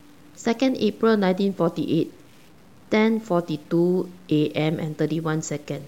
Second April nineteen forty eight ten forty two A M and thirty one Seconds